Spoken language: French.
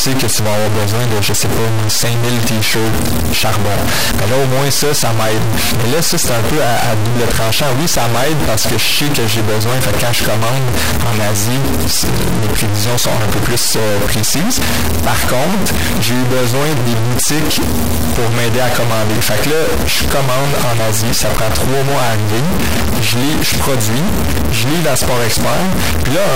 sais que tu vas avoir besoin de, je sais pas, moi, 5000 t-shirts charbon. Mais là, au moins, ça, ça m'aide. Mais là, ça, c'est un peu à, double tranchant. Oui, ça m'aide parce que je sais que j'ai besoin. Fait quand je commande en Asie, euh, mes prévisions sont un peu plus euh, précises. Par contre, j'ai eu besoin des boutiques pour m'aider à commander. Fait que là, je commande en Asie. Ça prend trois mois à arriver. Je, je produis. Je livre à Sport Expert. Puis là, un